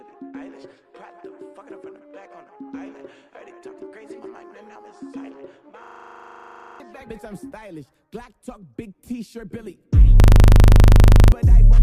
Billie Eilish. Pride the fuck up in the back on the island. Heard it talking shit back, bitch, I'm stylish. Glock talk, big t-shirt, Billie. Watch but I want